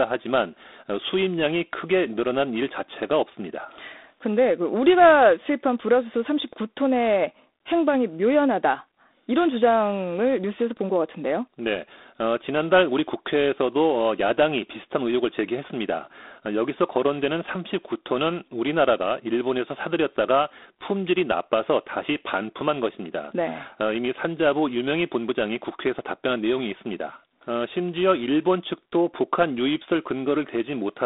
하지만 어, 수입량이 크게 늘어난 일 자체가 없습니다. 근데 그 우리가 수입한 불화수소 39톤의 행방이 묘연하다. 이런 주장을 뉴스에서 본 것 같은데요. 네. 어, 지난달 우리 국회에서도 어, 야당이 비슷한 의혹을 제기했습니다. 어, 여기서 거론되는 39톤은 우리나라가 일본에서 사들였다가 품질이 나빠서 다시 반품한 것입니다. 네. 어, 이미 산자부 유명희 본부장이 국회에서 답변한 내용이 있습니다. 어, 심지어 일본 측도 북한 유입설 근거를 대지